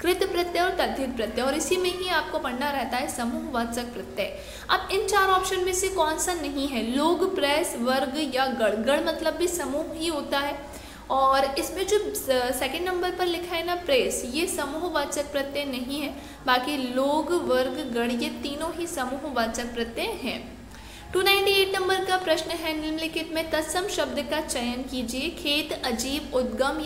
कृत प्रत्यय और तद्धित प्रत्यय और इसी में ही आपको पढ़ना रहता है समूहवाचक प्रत्यय अब इन चार ऑप्शन में से कौन सा नहीं है लोग प्रेस वर्ग या गण गण मतलब भी समूह ही होता है और इसमें जो सेकंड नंबर पर लिखा है ना प्रेस ये समूहवाचक प्रत्यय नहीं है बाकी लोग वर्ग गण ये तीनों ही समूहवाचक प्रत्यय हैं 298 नंबर का प्रश्न है निम्नलिखित में तत्सम शब्द का चयन कीजिए खेत अजीब उद्गम